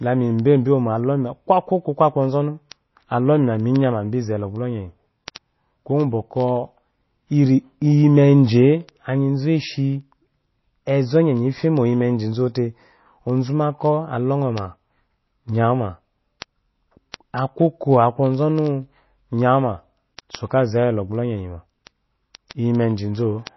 lamibebe womo ko aku oko ko ɔzɔnu alɔmi ma minyem mibize elɔgbulɔenyi kuwo ku bwɔkwɔ iymejie anyuzu eshi ezɔnyi ifemo iyi mejizote ozubakɔ alɔngoma nyawuma aku oko aku ɔzɔnu nyewume so ka zewu elɔgbulɔw uma iyimeji zuowo